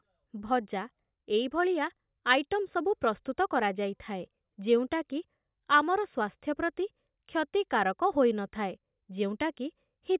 ଭଜା ଏଇ ଭଳିଆ ଆଇଟମ୍‌ ସବୁ ପ୍ରସ୍ତୁତ କରାଯାଇଥାଏ, ଯେଉଁଟାକି ଆମର ସ୍ୱାସ୍ଥ୍ୟ ପ୍ରତି କ୍ଷତିକାରିକ ହୋଇନଥାଏ, ଯେଉଁଟାକି